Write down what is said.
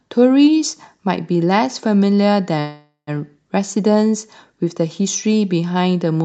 tourists might be less familiar than residents with the history behind the